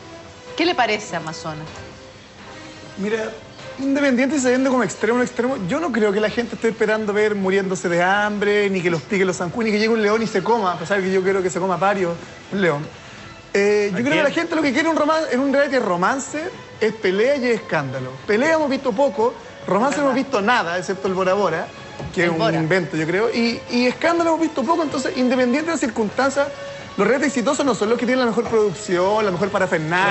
¿Qué le parece a Amazonas? Mira, Independiente se vende como extremo en extremo. Yo no creo que la gente esté esperando ver muriéndose de hambre, ni que los pique los zancudos, ni que llegue un león y se coma, a pesar que yo creo que se coma varios, un león. Eh, yo creo que la gente lo que quiere un romance, en un reality romance, es pelea y escándalo. Pelea hemos visto poco, romance no hemos visto nada, excepto el Bora Bora, que es un invento, yo creo. Y, escándalo hemos visto poco, entonces, independiente de las circunstancias, los reality exitosos no son los que tienen la mejor producción, la mejor parafernalia,